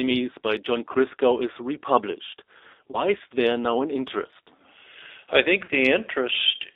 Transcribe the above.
Enemies by John Christgau is republished. Why is there now an interest? I think the interest